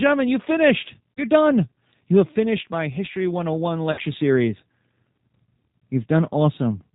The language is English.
gentlemen, you finished. You're done. You have finished my History 101 lecture series. You've done awesome.